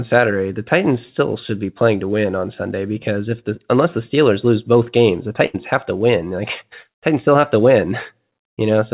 Saturday, the Titans still should be playing to win on Sunday because if the unless the Steelers lose both games, the Titans have to win. Like Titans still have to win, you know. So